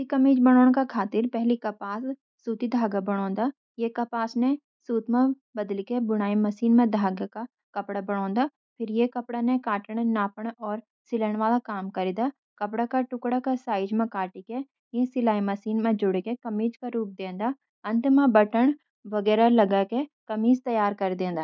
कमीज बणाणा खातिर पहले कपास (सूती धागा) बणिंदां। यी कपास ने सूत मा बदलके बुनाई मशीन मा धागे का कपड़ा बणिंदां। फिर इस कपड़ा ने कटन, नापण, और सिलण वाला काम करिंदा। कपड़ा के टुकड़े का साइज मा काटके, इन ने सिलाई मशीन मा जोड़के कमीज का रूप देइंदां। अंत मा, बटन-बगैरा लगाके कमीज त्यार कर दिंदां।